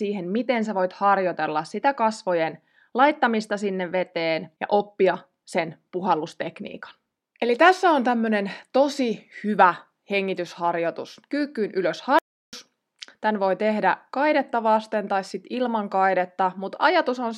siihen, miten sä voit harjoitella sitä kasvojen laittamista sinne veteen ja oppia sen puhallustekniikan. Eli tässä on tämmönen tosi hyvä hengitysharjoitus, kyykkyyn ylös harjoitus, Tämän voi tehdä kaidetta vasten tai sitten ilman kaidetta, mutta ajatus on